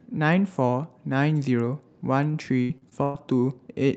nine four nine Zero one three four two eight